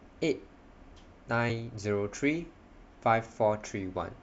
eight nine Zero three five four three one